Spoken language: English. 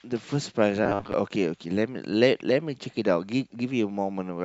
the first prize ah okay okay let me let let me check it out give give me a moment